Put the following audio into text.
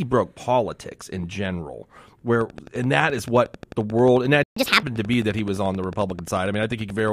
he broke politics in general. Where and that is what the world, and that just happened to be that he was on the Republican side. I mean, I think he very